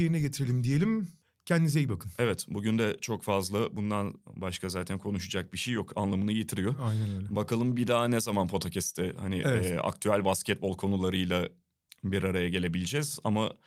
yerine getirelim diyelim. Kendinize iyi bakın. Evet bugün de çok fazla bundan başka zaten konuşacak bir şey yok anlamını yitiriyor. Aynen öyle. Bakalım bir daha ne zaman podcast'te hani evet. e, aktüel basketbol konularıyla bir araya gelebileceğiz ama